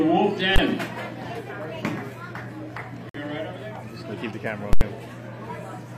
Wolf Den. I'm Just gonna keep the camera on him.